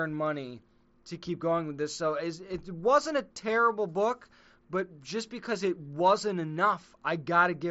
money to keep going with this. So it wasn't a terrible book, but just because it wasn't enough, I gotta give